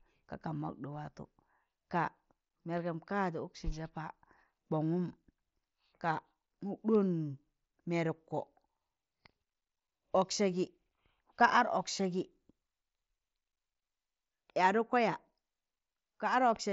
ka kak mọk ɗị waatọ kaa nẹẹrgẹm ka yaịzị ụksẹ paa kọngụm mọk ɗoọn mẹẹrụk kọ ọksẹ gị ka ad ọksẹ gị yadụk kọ yaa ka ad ọksẹ